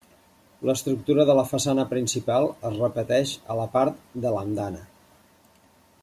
L'estructura de la façana principal es repeteix a la part de l'andana.